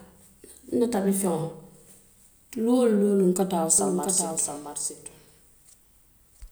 woo luŋ noŋ i ka taa, luŋ woo luŋ marisee to, luŋ woo luŋ noŋ i ka taa ndukoo la marisee to.